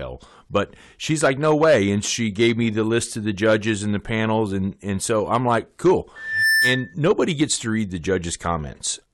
hell. But she's like, no way. And she gave me the list of the judges and the panels. And, and so I'm like, cool. And nobody gets to read the judges' comments.